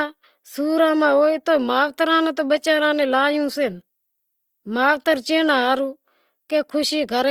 سوراں نی ہوئی تو مائتراں وچاراں ناں تو لایوں سے مائتر چے ناں ہاروں، کہ